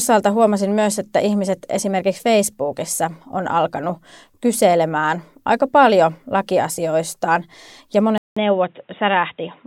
Toisaalta huomasin myös, että ihmiset esimerkiksi Facebookissa on alkanut kyselemään aika paljon lakiasioistaan ja monet neuvot särähti